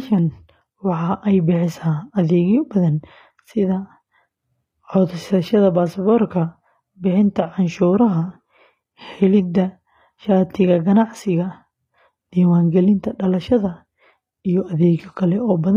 waxa ay bixisaa adeegyo badan sida codsashada baasaboorka, bixinta canshuuraha, helidda shatiyada ganacsiga, diiwaangelinta dhalashada, iyo adeegyo kale oo badan